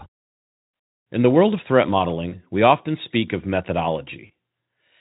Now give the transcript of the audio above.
In the world of threat modeling, we often speak of methodology.